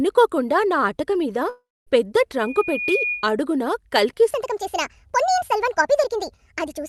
అనుకోకుండా నా అటక మీద పెద్ద ట్రంకుపెట్టి అడుగున కల్కి సంతకం చేసిన పొన్నియిన్ సెల్వన్ కాపీ దొరికింది. అది చూసి నేను